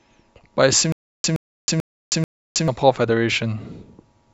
but it seems Singapore federation